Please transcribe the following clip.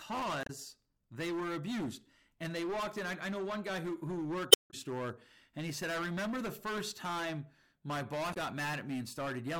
because they were abused. And they walked in. I, I know one guy who, who worked store, and he said, I remember the first time my boss got mad at me and started